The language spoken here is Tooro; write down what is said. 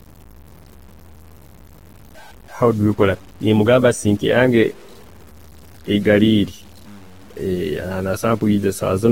how do we call ahh, nimugamba esimu yange eyigaliire, asobola kwiija saaha zinu